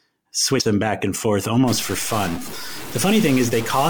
switch them back and forth almost for fun. The funny thing is, they cost